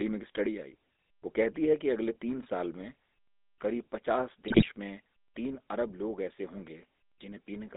ही में एक स्टडी आई वो कहती है कि अगले तीन साल में करीब पचास देश में तीन अरब लोग ऐसे होंगे जिन्हें पीने का